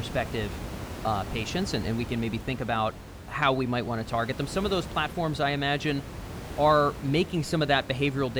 prospective uh, patients and, and we can maybe think about how we might want to target them. Some of those platforms, I imagine, are making some of that behavioral